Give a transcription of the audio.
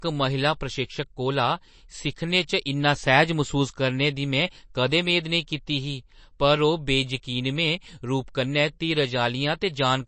महिला प्रशिक्षक कोला सिक्खने च इन्ना सैह्‌ज मसूस करने दी में कदें मेद नेईं कीती ही, पर ओह् बेजकीनमें रूप कन्नै धीरजै आह्‌लियां ते